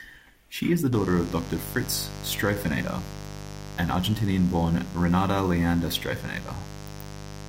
She is the daughter of Doctor Fritz Streifeneder and Argentinian-born Renata Leander-Streifeneder.